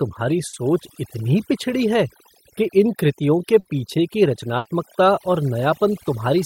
तुम्हारी सोच इतनी पिछड़ी है कि इन कृतियों के पीछे की रचनात्मकता और नयापन तुम्हारी